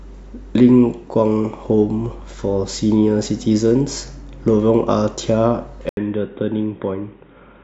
Ling Kwang Home For Senior Citizens Lorong Ah Thia and The Turning Point